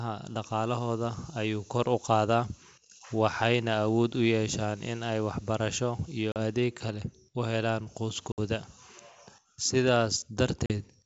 dhaqaalahooda ayuu kor u qaadaa, waxayna awood u yeeshaan in ay waxbarasho iyo adeegyo kale u helaan qoyskooda. Sidaas darteed,